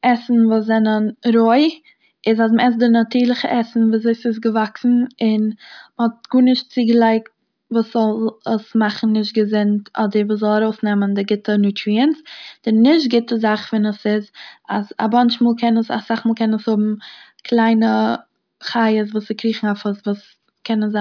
עסן וואס זענען רוי איז אז מ'עסט די נאטורליכע עסן ווי אזוי ס'איז געוואקסן און מ'האט גארנישט צוגעלייגט וואס זאל עס מאכן נישט געזונט אדער וואס זאל ארויסנעמען די גוטע נאטיריאנס, די נישט גוטע זאך פון עס איז אזא באנטש מאל קען עס- אסאך מאל קען עס האבן קליינע חיות וואס ס'קריכן אויף עס וואס קענען זיין